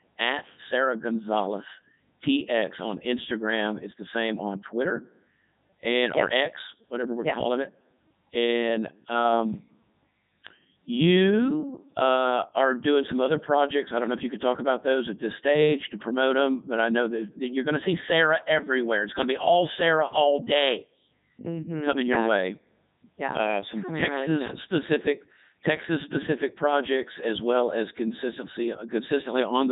At Sara Gonzales TX on Instagram. It's the same on Twitter and yes. or X, whatever we're yes. calling it. And um, you uh, are doing some other projects. I don't know if you could talk about those at this stage to promote them, but I know that, you're going to see Sara everywhere. It's going to be all Sara all day mm-hmm. coming yeah. your way. Yeah, uh, some coming Texas really specific. Texas mm-hmm. specific projects as well as consistency consistently on